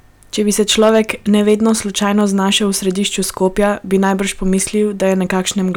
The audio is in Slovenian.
Če bi se človek nevedno slučajno znašel v središču Skopja, bi najbrž pomislil, da je na kakšen